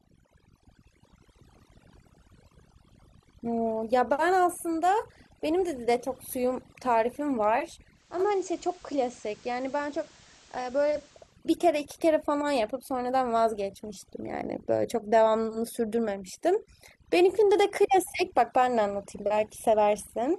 Hmm, Ya ben aslında benim de detoks suyum tarifim var. Ama hani şey çok klasik. Yani ben çok e, böyle bir kere iki kere falan yapıp sonradan vazgeçmiştim. Yani böyle çok devamlılığını sürdürmemiştim. Benimkinde de klasik. Bak ben de anlatayım belki seversin.